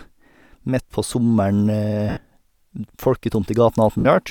Midt på sommeren, folketomt i gatene, alt mulig rart.